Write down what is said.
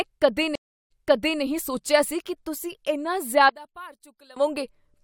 ਕਦੇ ਨਹੀਂ ਸੋਚਿਆ ਸੀ ਕੀ ਤੁਸੀਂ ਇੰਨਾ ਜ਼ਿਆਦਾ ਭਾਰ ਚੁੱਕ ਲਵੋਂਗੇ,